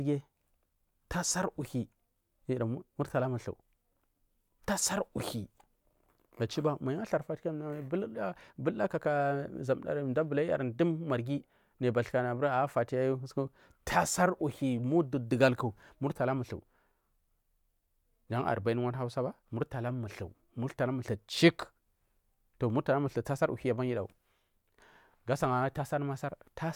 digi tsisa uhuwi murtala multhu tasar uhuwi ma yu athoriati bulda kaka mdu abulayu marghi nayi bathukara fatiyayu tasar uhwi muchi dugal ku murtala multhu jan arbain wandu hausa ba murtala mutha chic murtala muthu tasar uhuwi aban yudawu gasanu tasar masar tasar